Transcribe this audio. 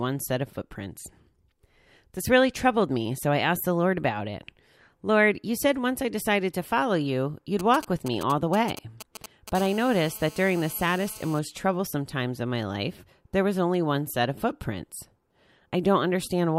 one set of footprints. This really troubled me, so I asked the Lord about it. Lord, you said once I decided to follow you, you'd walk with me all the way. But I noticed that during the saddest and most troublesome times of my life, there was only one set of footprints. I don't understand